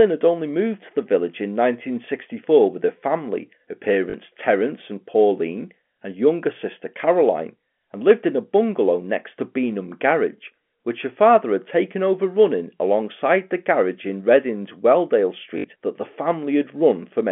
had only moved to the village in 1964 with her family, her parents Terence and Pauline, and younger sister Caroline, and lived in a bungalow next to Beenham Garage, which her father had taken over running alongside the garage in Reading's Weldale Street that the family had run for